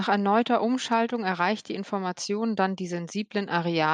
erneuter Umschaltung erreicht die Information dann die sensiblen Areale